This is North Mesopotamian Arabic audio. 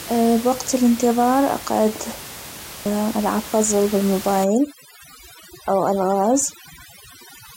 بوقت الانتظار اقعد العب بزل بالموبايل او الغاز